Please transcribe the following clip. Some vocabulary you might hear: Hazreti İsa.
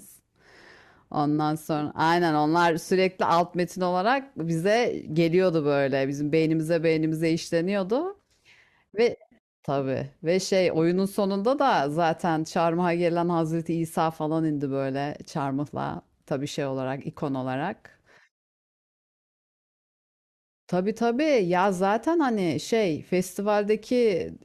Ondan sonra aynen onlar sürekli alt metin olarak bize geliyordu böyle bizim beynimize beynimize işleniyordu ve tabii ve şey oyunun sonunda da zaten çarmıha gelen Hazreti İsa falan indi böyle çarmıhla tabii şey olarak ikon olarak. Tabii, tabii. Ya, zaten, hani, şey, festivaldeki,